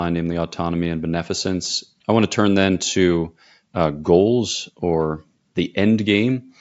namely autonomy and beneficence, I want to turn then to uh, goals or the end game.